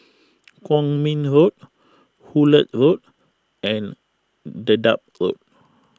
Kwong Min Road Hullet Road and Dedap Road